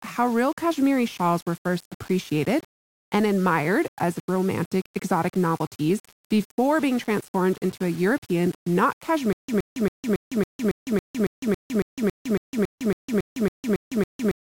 how real Kashmiri shawls were first appreciated and admired as romantic, exotic novelties before being transformed into a European, not Kashmiri,